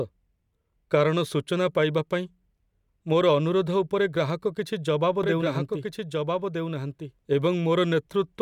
କାରଣ ସୂଚନା ପାଇବା ପାଇଁ ମୋର ଅନୁରୋଧ ଉପରେ ଗ୍ରାହକ କିଛି ଜବାବ ଦେଉ ନାହାନ୍ତି, ଏବଂ ମୋର ନେତୃତ୍ୱ